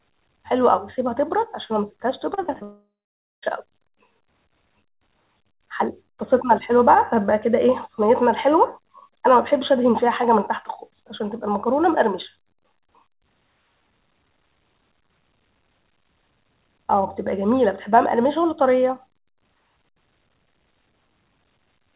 حلو قوي سيبها تبرد عشان لو ما سبتهاش تبرد هتبقى قوي حل طاستنا الحلوه بقى هتبقى كده ايه صينيتنا الحلوه انا ما بحبش ادهن فيها حاجه من تحت خالص عشان تبقى المكرونه مقرمشه اه بتبقى جميلة بتحبها مقرمشة ولا طرية